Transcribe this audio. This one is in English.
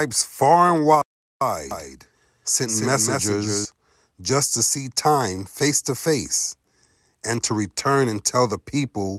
Tribes far and wide sent messengers just to see time face to face and to return and tell the people